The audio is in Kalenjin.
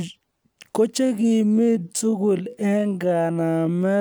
kochekimi tugul en kanamet